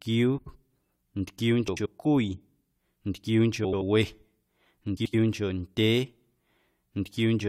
ntquiuu, ntquiuuncho cwii, ntquiuuncho we, ntquiuuncho ndyee, ntquiuuncho